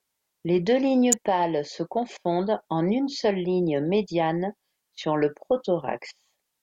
Les deux lignes pâles se confondent en une seule ligne médiane sur le prothorax.